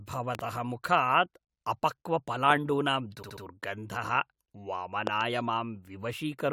भवतः मुखात् अपक्वपलाण्डूनां दुर्गन्धः वमनाय मां विवशीकरोति।